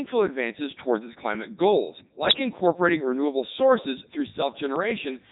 meaningful advances towards its climate goals, like incorporating renewable sources through self generation